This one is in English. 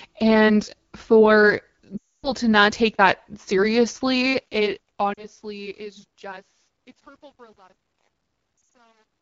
And for to not take that seriously, it honestly is just, it's hurtful for a lot of people. So